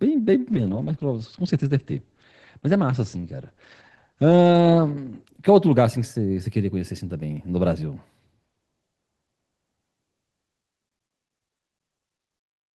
bem menor, mas com certeza deve ter. Mas é massa, assim, cara. Ahn, que outro lugar, assim, que você você queria conhecer, assim, também, no Brasil?